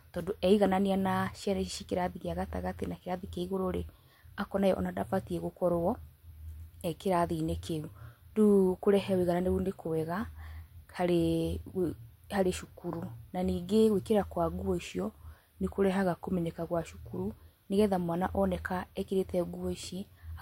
tondũ eiganania na ciana ici cia kĩrathi gĩa gatagatĩ na kĩrathi kĩa igũrũ-rĩ, akona ye ona ndabatiĩ gukorwo e kĩrathi-inĩ kĩu. Rĩu kũrehe ũigananĩru nĩ kwega harĩ cukuru, na ningĩ gũĩkĩra kwa nguo icio nĩ kũrehaga kũmenyeka gwa cukuru nĩgetha mwana oneka ekĩrĩte nguo ici